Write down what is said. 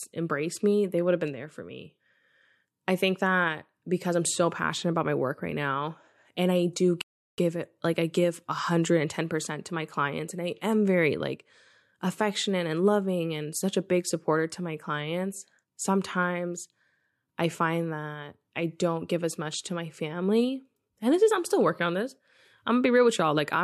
embrace me, they would have been there for me. I think that because I'm so passionate about my work right now, and I do give it like I give 110% to my clients, and I am very like affectionate and loving and such a big supporter to my clients. Sometimes I find that I don't give as much to my family. And this is I'm still working on this. I'm gonna be real with y'all. Like I'm